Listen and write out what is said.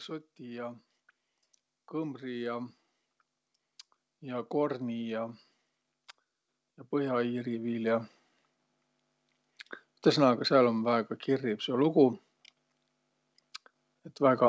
soti ja kõmri ja korni ja põh'a-iiri viil ja. Üte sõnaga sääl um väega kirriv seo lugu, et väega